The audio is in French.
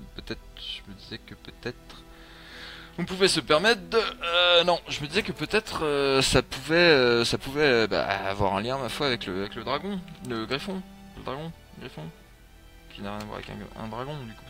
Peut-être, je me disais que peut-être on pouvait se permettre de... Euh, non, je me disais que peut-être euh, ça pouvait, euh, ça pouvait bah, avoir un lien, ma foi, avec le, avec le dragon, le griffon. Le dragon, le griffon. Qui n'a rien à voir avec un, dragon, du coup,